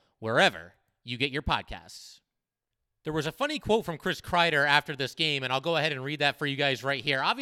wherever you get your podcasts. There was a funny quote from Chris Kreider after this game, and I'll go ahead and read that for you guys right here.